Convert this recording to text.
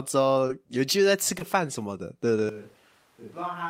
之后有机会再吃个饭什么的，对对对对，不知道他什么时